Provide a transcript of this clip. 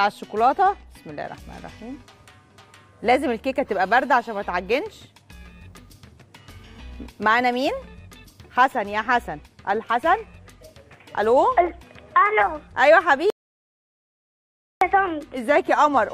الشوكولاته بسم الله الرحمن الرحيم لازم الكيكه تبقى بارده عشان ما تعجنش معانا مين حسن يا حسن الحسن الو الو ايوه حبيبي يا سامي ازيك يا قمر